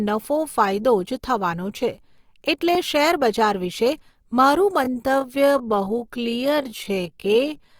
નફો ફાયદો જ થવાનો છે એટલે શૅર બજાર વિશે મારૂં મંતવ્ય બહુ ક્લિયર છે કે